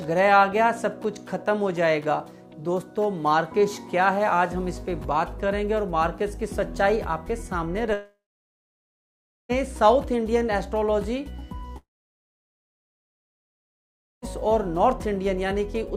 ग्रह आ गया सब कुछ खत्म हो जाएगा दोस्तों मार्केश क्या है आज हम इस पर बात करेंगे और मार्केश की सच्चाई आपके सामने में साउथ इंडियन एस्ट्रोलॉजी और नॉर्थ इंडियन यानी कि